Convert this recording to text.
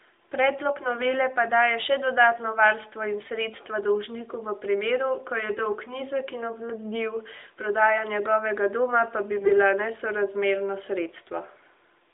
Predlog novele pa daje še dodatno varstvo in sredstva dolžniku v primeru, ko je dolg nizek in obvladljiv, prodaja njegovega doma pa bi bila nesorazmerno sredstvo.